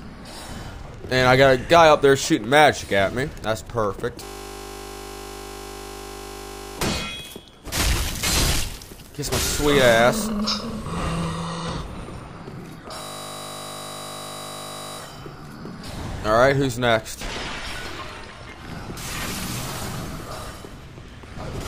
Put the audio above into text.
And I got a guy up there shooting magic at me. That's perfect. Kiss my sweet ass. Alright, who's next?